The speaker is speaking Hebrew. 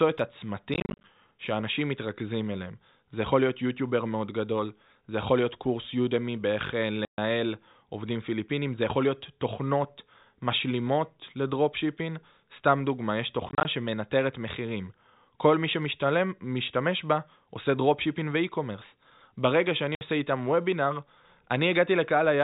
את הצמתים שאנשים מתרכזים אליהם. זה יכול להיות יוטיובר מאוד גדול, זה יכול להיות קורס יודמי באיך אה, לנהל עובדים פיליפינים, זה יכול להיות תוכנות משלימות לדרופשיפין. סתם דוגמה, יש תוכנה שמנטרת מחירים. כל מי שמשתלם, משתמש בה, עושה דרופשיפין ואי-קומרס. ברגע שאני עושה איתם וובינר, אני הגעתי לקהל היעד